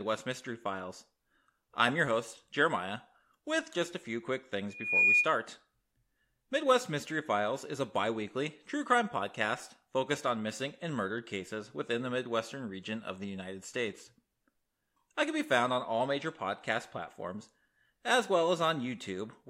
Midwest Mystery Files. I'm your host, Jeremiah, with just a few quick things before we start. Midwest Mystery Files is a bi weekly true crime podcast focused on missing and murdered cases within the Midwestern region of the United States. I can be found on all major podcast platforms, as well as on YouTube